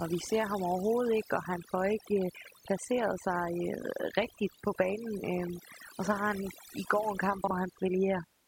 og vi ser ham overhovedet ikke, og han får ikke øh, placeret sig øh, rigtigt på banen. Øh, og så har han i går en kamp, hvor han brillerer